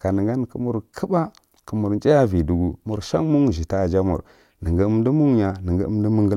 kanegan kamur khaba ka mur jay a vidugu mur shan ma mur ziɓye ta ija mur meghi undi